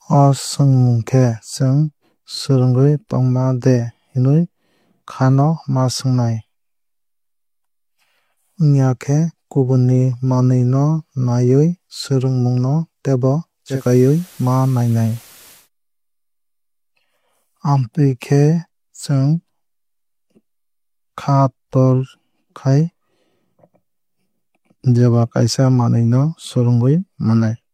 O swngmung khe chwng swrwngwui tongma de hinwui kha no ma swngnai. Wngya khe kubun ni manwui no nawui swrwngmung no tebo chekawui ma nainai. Amtwui khe no chwng kha tor khai jeba kaisa manwui no swrwngwui manai.